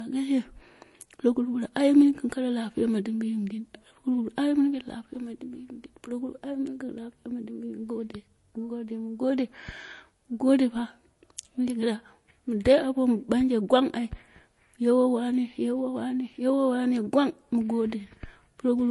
gashe, puroguruwu bɨla ayemɨni gɨnm koro lapiya ma dimbiyimu dei, puroguruwu bɨla ayemɨni gɨn koro lapiya ma dimbiyimu dei mɨ gode, mɨ gode, mɨ gode, mɨ gode pa, yingu ɗa ɓanje mɨn dai apomu, ɓanje gwang ai yewwa wane, yeuwa wane, yeuwa wane gang mɨ gode, puroguruwu